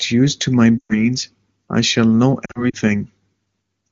used to my brains I shall know everything.